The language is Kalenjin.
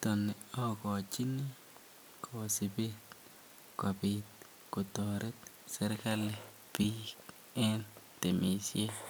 okochini kosibet kobiit kotoret serikali en temishet.